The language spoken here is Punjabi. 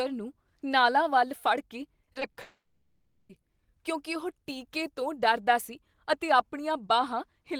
ਨੂੰ ਨਾਲਾਂ ਵੱਲ ਫੜ ਕੇ ਰੱਖਣ ਕਿਉਂਕਿ ਉਹ ਟੀਕੇ ਤੋਂ ਡਰਦਾ ਸੀ ਅਤੇ ਆਪਣੀਆਂ ਬਾਹਾਂ